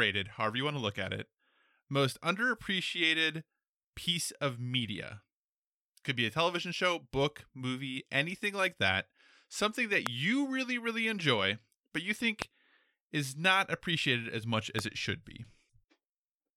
however you want to look at it. Most underappreciated piece of media could be a television show, book, movie, anything like that. Something that you really, really enjoy, but you think is not appreciated as much as it should be.